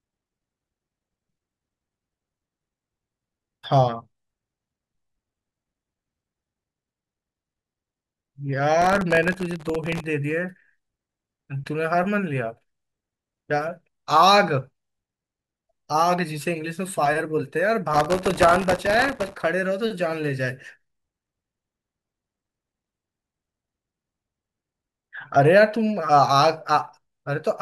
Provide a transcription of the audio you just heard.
हाँ यार मैंने तुझे दो हिंट दे दिए तूने हार मान लिया यार आग आग जिसे इंग्लिश में फायर बोलते हैं यार भागो तो जान बचाए पर खड़े रहो तो जान ले जाए अरे यार तुम आ, आग आ, अरे तो